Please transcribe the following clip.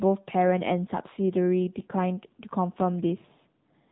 both parent and subsidiary declined to confirm this